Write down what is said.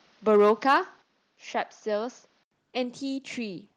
Berocca Strepsils and T three